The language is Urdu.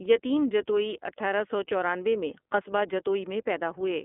یتیم جتوئی اٹھارہ سو چورانوے میں قصبہ جتوئی میں پیدا ہوئے ۔